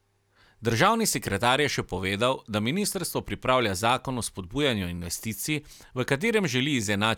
Državni sekretar je še povedal, da ministrstvo pripravlja zakon o spodbujanju investicij, v katerem želi izenačiti